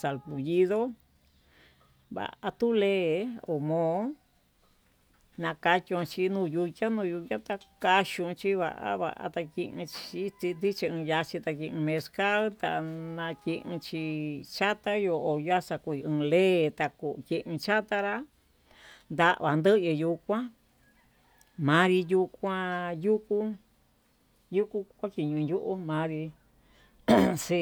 salpuyido va'a atole ho mo'o. anakaxhio chí noyuchia noyuchiá kaxhuu xhi v'a va'a kuni xhii chindiki yachi kundii mexo'o ka kan makenchí, chaka yo'o naxa kuu uletá moyen chatanrá ndava yuyi yuu kuan manri yuu kuan yukuu, yukuu kani nuu yuu manri han anxe